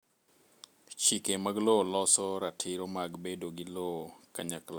Chike mag lowo loso ratiro mag bedo gi lowo kanyakla